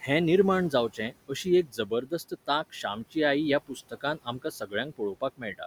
हे निर्माण जावचें अशी एक जबरदस्त तांक श्यामची आई ह्या पुस्तकांत आमकां सगळ्यांक पळोवपाक मेळटा